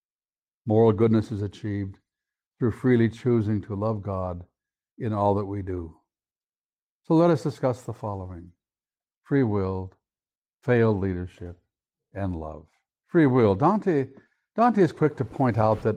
Moral goodness is achieved through freely choosing to love God in all that we do. So let us discuss the following free will, failed leadership, and love. Free will. Dante, Dante is quick to point out